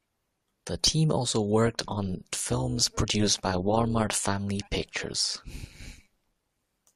The team also worked on the films produced by Walmart family pictures.